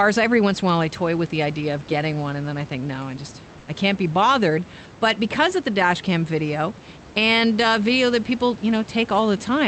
Every once in a while, I toy with the idea of getting one, and then I think, no, I just I can't be bothered. But because of the dash cam video and uh, video that people you know take all the time.